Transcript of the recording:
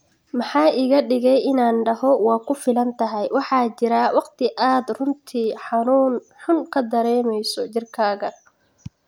Maxaa iga dhigay inaan dhaho waa ku filan tahay ""Waxaa jira waqti aad runtii xanuun xun ka dareemeyso jirkaaga."